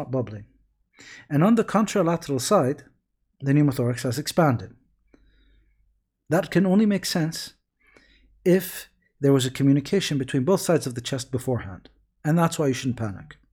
not bubbling. And on the contralateral side, the pneumothorax has expanded. That can only make sense if there was a communication between both sides of the chest beforehand, and that's why you shouldn't panic.